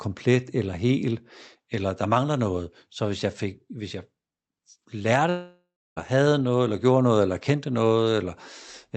komplet eller hel, eller der mangler noget. Så hvis jeg, fik, hvis jeg lærte havde noget, eller gjorde noget, eller kendte noget, eller jeg